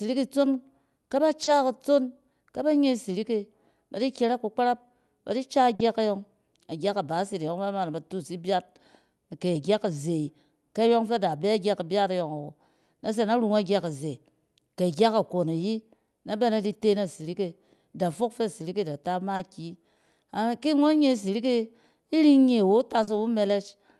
itson, kɛ ba ca itson, kɛ ban ye sirik e ba di kyɛrɛ kukparap ba di ca agyɛt e yɔng agyɛt abaasit e yɔng fɛ ba man naba tus ibyat kɛ agyɛk aze, kɛ yɔng fɛ da bɛ gyɛk aze, keagyɛk akon ayi na bɛ na di ten a sirik e, da fok fɛ sirik e da ta makiyi. A ki ngɔn nye sirik e, ki ren nye wo itas iwu mɛlɛsh,